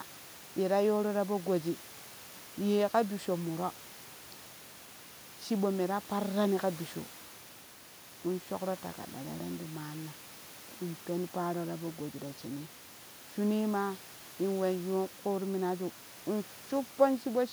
yera yoro rapo goji ye ka bisho muroo chiɓo me ra parrani ka bisho in shokro ta kadda tekenti manna in pen paro tapo goji ta shiinii shunii maa inwen yun kar minaju in shuppon chiɓi